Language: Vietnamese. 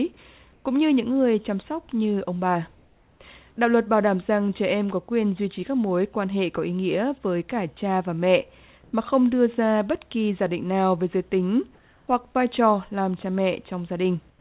cũng như những người chăm sóc như ông bà. Đạo luật bảo đảm rằng trẻ em có quyền duy trì các mối quan hệ có ý nghĩa với cả cha và mẹ, mà không đưa ra bất kỳ giả định nào về giới tính hoặc vai trò làm cha mẹ trong gia đình.